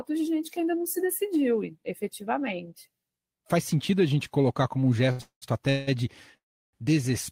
de gente que ainda não se decidiu, efetivamente. Faz sentido a gente colocar como um gesto até de desespero